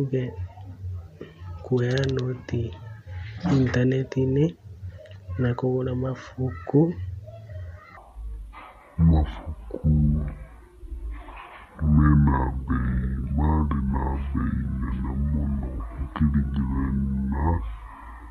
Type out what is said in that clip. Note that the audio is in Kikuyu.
tuge kuoya nũti intaneti-inĩ, na kũgũra mabuku, mabuku me na bei marĩ na bei nene mũno ũkĩringithania na